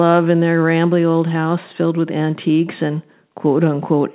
love in their rambly old house filled with antiques and quote unquote